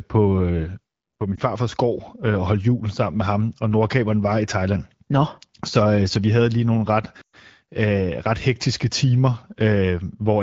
på, øh, på min farfars gård øh, og holdt jul sammen med ham, og nordkaberen var i Thailand. Nå. Så, øh, så vi havde lige nogle ret øh, ret hektiske timer, øh, hvor